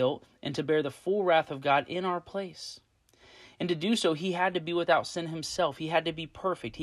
guilt and to bear the full wrath of God in our place. And to do so, he had to be without sin himself. He had to be perfect. He